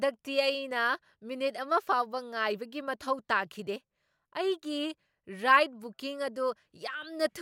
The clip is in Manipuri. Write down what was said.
ꯍꯟꯗꯛꯇꯤ ꯑꯩꯅ ꯃꯤꯅꯤꯠ ꯑꯃ ꯐꯥꯎꯕ ꯉꯥꯏꯕꯒꯤ ꯃꯊꯧ ꯇꯥꯈꯤꯗꯦ꯫ ꯑꯩꯒꯤ ꯔꯥꯏꯗ ꯕꯨꯀꯤꯡ ꯑꯗꯨ ꯌꯥꯝꯅ